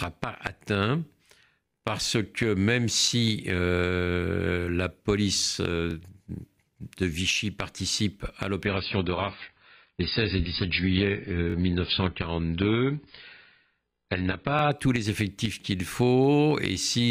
pas atteint parce que même si euh, la police euh, de Vichy participe à l'opération de rafle les 16 et 17 juillet 1942, euh, elle n'a pas tous les effectifs qu'il faut, et si